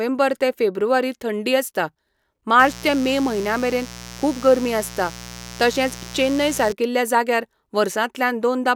नोव्हेंबर ते फेब्रुवारी थंडी आसता. मार्च ते मे म्हयन्या मेरेन खूब गरमी आसता. तशेंच चेन्नय सारकिल्या जाग्यार वर्सांतल्यान दोनदा